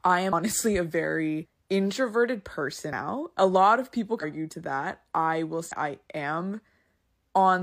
I am honestly a very introverted person now. A lot of people argue to that. I will I am on